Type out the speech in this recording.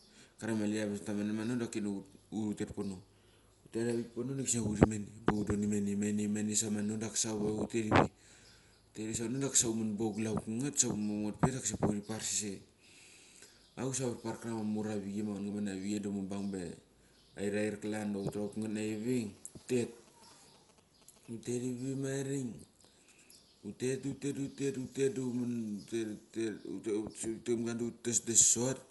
Kramali ambas met imono daki hutpono. Hutet avik pono da kisnia huri mane hupe hudon imane, mane mane sa mano da kasa hupe hutet ivi. Hutet ivi savano dakisa huripar seschei. Auk sa krang ma mar avichei ma ngetngamen avichei da mubang pe air air klan dok hutra aukangati na ivik. Hutet ivimarik, hutet hutet Hutangam klan da hutes dasot.